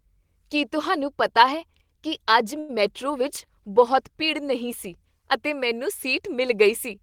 ਕੀ ਤੁਹਾਨੂੰ ਪਤਾ ਹੈ ਕੀ ਅੱਜ ਮੈਟਰੋ ਵਿੱਚ ਬਹੁਤੀ ਭੀੜ ਨਹੀਂ ਸੀ ਅਤੇ ਮੈਨੂੰ ਸੀਟ ਮਿਲ ਗਈ ਸੀ?